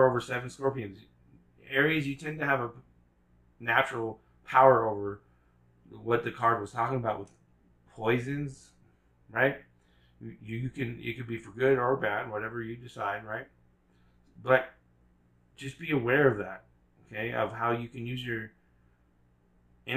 over seven scorpions. Aries you tend to have a natural power over what the card was talking about with poisons, right? You, you can it could be for good or bad, whatever you decide, right? But just be aware of that, okay? Of how you can use your